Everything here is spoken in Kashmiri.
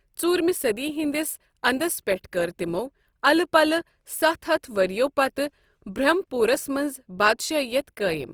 ژوٗرمہِ صٔدی ہٕنٛدِس اندس پٮ۪ٹھ كٔر تِمو اَلہٕ پَلہٕ ستھ ہتھ وٕرِیٕو پَتہٕ برٛھمپوٗرس منٛز بادشٲہیت قٲیم ۔